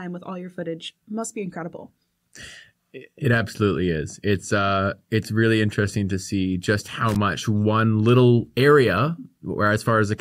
with all your footage must be incredible. It absolutely is. It's uh, it's really interesting to see just how much one little area, where as far as the